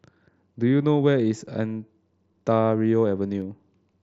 do you know where is Ontario Avenue